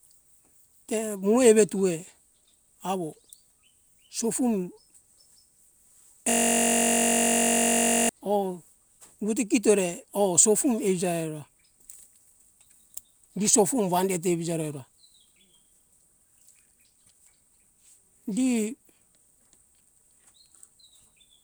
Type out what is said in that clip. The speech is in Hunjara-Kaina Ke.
te mo evetue awo sofumi oh wutu kitore oh sofu eiza ora gi sofu wande wuja reora di